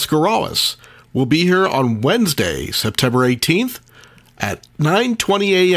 Tuscarawas will be here on Wednesday, September 18th at 9:20